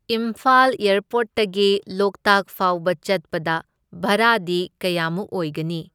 ꯏꯝꯐꯥꯜ ꯑꯦꯔꯄꯣꯔꯠꯇꯒꯤ ꯂꯣꯛꯇꯥꯛ ꯐꯥꯎꯕ ꯆꯠꯄꯗ ꯚꯔꯥꯗꯤ ꯀꯌꯥꯃꯨꯛ ꯑꯣꯢꯒꯅꯤ꯫